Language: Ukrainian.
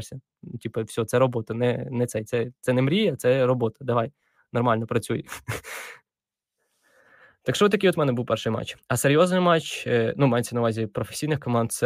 Типу, все, це робота, не не це, це, це не мрія, це робота. Давай нормально працює. Так що такий от в мене був перший матч. А серйозний матч, е, ну, мається на увазі професійних команд,